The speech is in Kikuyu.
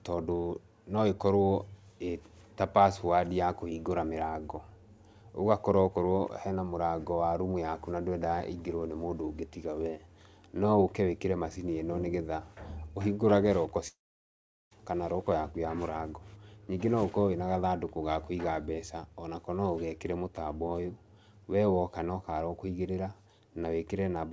tondũ no ĩkorwo ĩĩ ta password ya kũhingũra mĩrangao. Ũgakora okorwo hena mũrango wa room yaku na ndwendaga ĩingĩrwo nĩ mũndũ ũngĩ tiga we, no ũke wĩkĩre macini ĩno nĩgetha ũhingũrage lock kana lock yaku ya mũrango. Ningĩ no ũkorwo wĩna gathandũkũ ga kũiga mbeca, onako no ũgekĩre mũtambo ũyũ. We woka no kara ũkũigĩrĩra na wĩkĩre namba